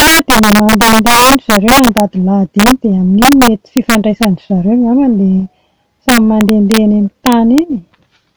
dia ilay mandehandeha eny ry zareo dia mandadilady eny, iny no mety ho fifandraisan-dry zareo angambany ilay samy mandehandeha eny amin'ny tany eny